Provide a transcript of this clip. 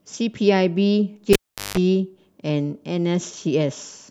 C P I B J C and N S C S